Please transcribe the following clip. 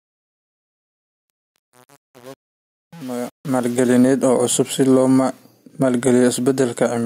Magaalooyin badan ayaa sahaminaya habab maalgelineed oo cusub si loo maalgeliyo isbeddelka